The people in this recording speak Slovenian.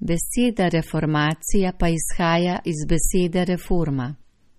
Beseda reformacija pa izhaja iz besede reforma.